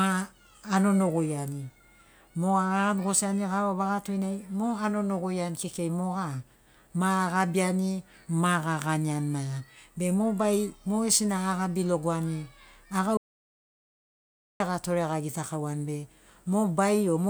ma anono goiani moga gagani gosiani garo vaga toinai mo anono goiani kekei moga ma agabiani ma gaganiani maiga be mo bai mogesina agabi logoani agauvei atorega torega gitakauani be mo bai o mo